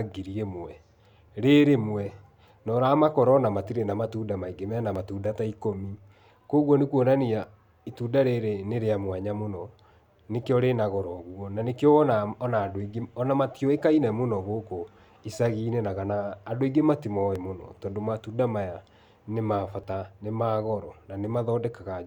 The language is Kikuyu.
ngiri ĩmwe, rĩrĩmwe na ũramakora ona matirĩ na matunda maingĩ mena matunda ta ikũmi kwoguo nĩ kwonania itunda rĩrĩa nĩ rĩa mwanya mũno nĩkĩo rĩna goro ũguo, na nĩkĩo wonaga ona andũ aingĩ ona matiũĩkaine gũkũ icagi-inĩ ona kana, andũ aingĩ matimoĩ mũno tondũ matunda maya nĩ mabata na nĩ magoro na nĩ mathondekaga